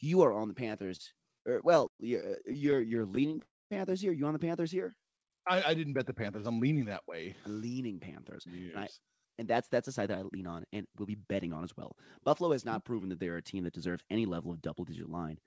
you are on the Panthers. Or, er, well, you're, uh, you're you're leaning Panthers here. You on the Panthers here? I, I, didn't bet the Panthers. I'm leaning that way. Leaning Panthers. Yes. And that's that's a side that I lean on and will be betting on as well. Buffalo has not proven that they're a team that deserves any level of double digit line.